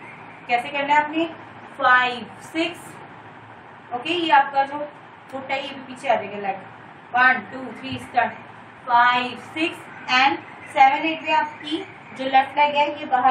कैसे करना है आपने फाइव सिक्स ओके ये आपका जो छोटा ये भी पीछे आ जाएगा leg one two three start five six and seven eight में आपकी जो लेफ्ट लेग है ये बाहर